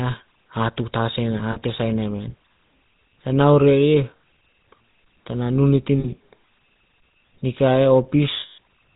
a hatuut hate sai nemen, "Ta nao ria ih, tana nu nit nika ih opis